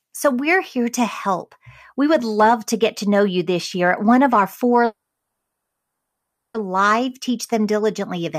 so we're here to help. We would love to get to know you this year at one of our four live Teach Them Diligently